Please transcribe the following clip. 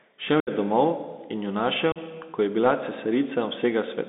Šel domov in jo našel, ko je bila cesarica vsega